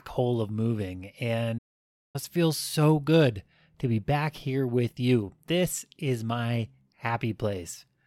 hole of moving, and just feels so good to be back here with you. This is my happy place.